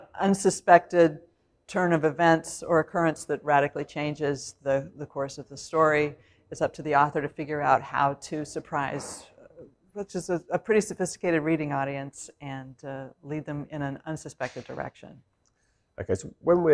unsuspected turn of events or occurrence that radically changes the the course of the story it's up to the author to figure out how to surprise, uh, which is a, a pretty sophisticated reading audience, and uh, lead them in an unsuspected direction. Okay, so when